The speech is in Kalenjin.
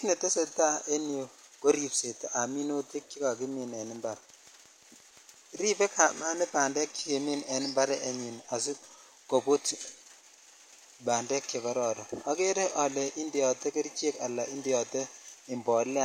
netesetai en yuu ko ribset ab minutik. chekakimin en imparet rebee kamani bandek chekimin en imparenyin asikobut bandek chekororonokeree olee indeote kerichek ala indeode ibolea